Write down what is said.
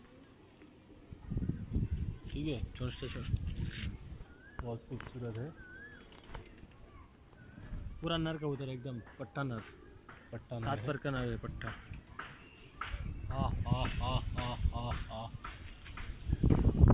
ठीक है छोटे छोटे बहुत खूबसूरत है पूरा नर कबूतर एकदम पट्टा नर पट्टा सात पर का नर है पट्टा